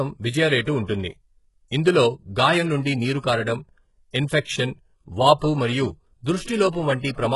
విజయ rate ఉంటుంది, ఇందులో గాయం నుండి నీరు కారడం, ఇన్ఫెక్షన్, వాపు మరియు దృష్టిలోపం వంటి